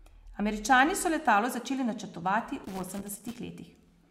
Američani so letalo začeli načrtovati v osemdesetih letih.